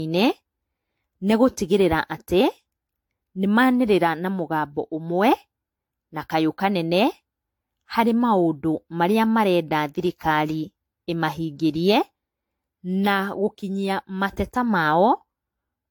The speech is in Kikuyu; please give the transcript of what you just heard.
nĩ gũtigĩrĩra atĩ nĩ manĩrĩra na mũgambo ũmwe na kayũ kanene harĩ maũndũ marĩa marenda thirikari ĩmahingĩrie, na gũkinyia mateta mao